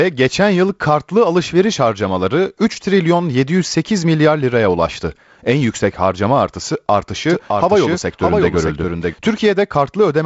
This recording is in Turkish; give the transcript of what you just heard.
geçen yıl kartlı alışveriş harcamaları 3 trilyon 708 milyar liraya ulaştı. En yüksek harcama artısı artışı havayolu sektöründe görüldü. Türkiye'de kartlı